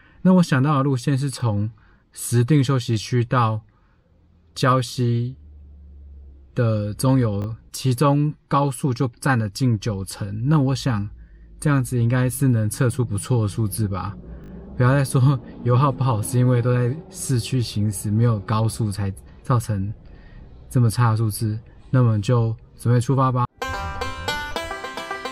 那我想到的路线是从。十定休息区到礁西的中游，其中高速就占了近九成。那我想这样子应该是能测出不错的数字吧？不要再说油耗不好是因为都在市区行驶，没有高速才造成这么差的数字。那么就准备出发吧。